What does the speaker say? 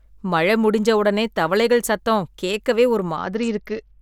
மழை முடிஞ்ச உடனே தவளைகள் சத்தம் கேட்கவே ஒரு மாதிரி இருக்கு.